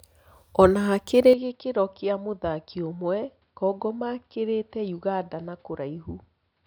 Ona harĩ gĩ kĩ ro gĩ a mũthaki ũmwe, Kongo makĩ rĩ te ũganda na kũraihu.